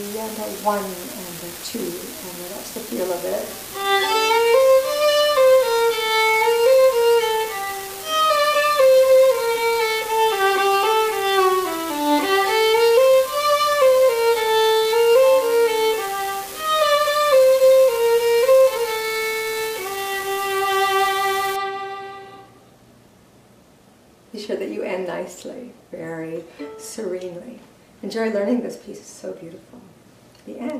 and a one and a two, and that's the feel of it. sure that you end nicely, very serenely. Enjoy learning this piece, it's so beautiful. The end.